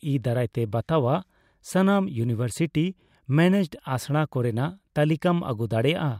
E ᱫᱟᱨᱟᱭᱛᱮ ᱵᱟᱛᱟᱣᱟᱜ ᱥᱟᱱᱟᱢ ᱤᱭᱩᱱᱤᱣᱮᱨᱥᱤᱴᱤ ᱢᱮᱱᱮᱡᱰ ᱟᱥᱲᱟ ᱠᱚᱨᱮᱱᱟᱜ ᱛᱟᱞᱤᱠᱟᱢ ᱟᱹᱜᱩ ᱫᱟᱲᱮᱭᱟᱜᱼᱟ